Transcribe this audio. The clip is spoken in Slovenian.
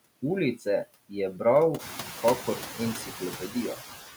Ulice je bral kakor enciklopedijo.